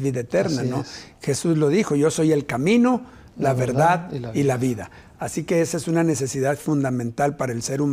vida eterna, ¿no? Jesús lo dijo, yo soy el camino, la, verdad, y, la vida. Así que esa es una necesidad fundamental para el ser